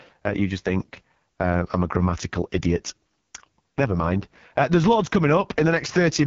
uh, you just think uh, I'm a grammatical idiot. Never mind. Uh, there's loads coming up in the next 30